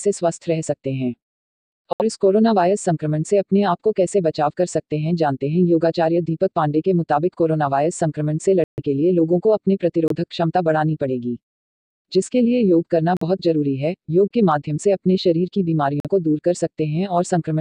कैसे स्वस्थ रह सकते हैं और इस कोरोना वायरस संक्रमण से अपने आप को कैसे बचाव कर सकते हैं जानते हैं योगाचार्य दीपक पांडे के मुताबिक कोरोना वायरस संक्रमण से लड़ने के लिए लोगों को अपनी प्रतिरोधक क्षमता बढ़ानी पड़ेगी जिसके लिए योग करना बहुत जरूरी है योग के माध्यम से अपने शरीर की बीमारियों को दूर कर सकते हैं और संक्रमण